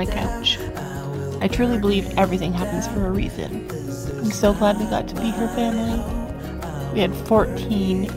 couch. I truly believe everything happens for a reason. I'm so glad we got to be her family. We had 14